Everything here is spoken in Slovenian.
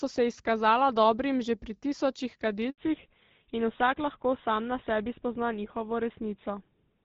so se izkazala dobrim že pri tisočih kadilcih, in vsak lahko sam na sebi spozna njihovo resnico.